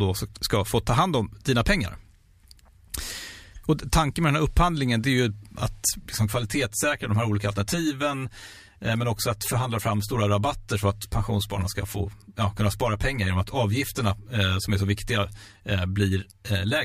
då ska få ta hand om dina pengar. Och tanken med den här upphandlingen är ju att liksom kvalitetssäkra de här olika alternativen eh, men också att förhandla fram stora rabatter så att pensionsspararna ska få, ja, kunna spara pengar genom att avgifterna eh, som är så viktiga eh, blir eh, lägre.